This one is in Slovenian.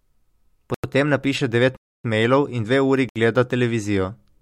Potem napiše devet mejlov in dve uri gleda televizijo.